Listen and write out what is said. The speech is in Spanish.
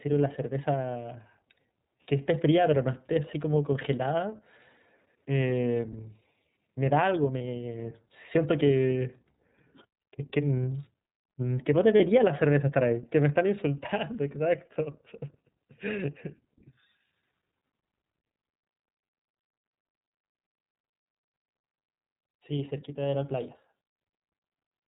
sirven la cerveza que esté fría, pero no esté así como congelada, eh, me da algo, me siento que, que, que, n- que no debería la cerveza estar ahí, que me están insultando, exacto. Sí, cerquita de la playa.